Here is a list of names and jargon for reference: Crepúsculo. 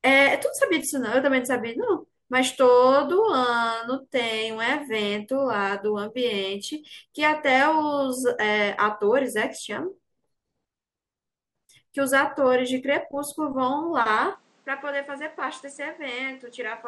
É, tu não sabia disso, não? Eu também não sabia, não. Mas todo ano tem um evento lá do ambiente que até os é, atores, é que se chama? Que os atores de Crepúsculo vão lá para poder fazer parte desse evento, tirar